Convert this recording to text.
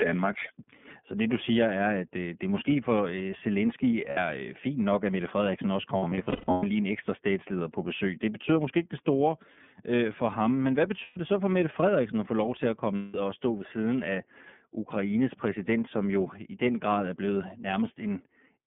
Danmark. Så det du siger er, at det, øh, det måske for øh, Zelensky er øh, fint nok, at Mette Frederiksen også kommer med, for så får man lige en ekstra statsleder på besøg. Det betyder måske ikke det store øh, for ham, men hvad betyder det så for Mette Frederiksen at få lov til at komme og stå ved siden af Ukraines præsident, som jo i den grad er blevet nærmest en